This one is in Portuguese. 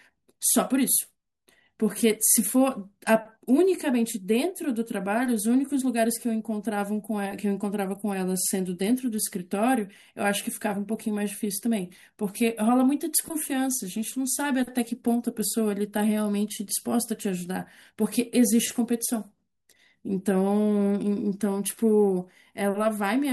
Só por isso. Porque se for a- unicamente dentro do trabalho, os únicos lugares que eu encontrava com ela, que eu encontrava com ela sendo dentro do escritório, eu acho que ficava um pouquinho mais difícil também. Porque rola muita desconfiança, a gente não sabe até que ponto a pessoa ele está realmente disposta a te ajudar, porque existe competição. Então, em- então, tipo, ela vai me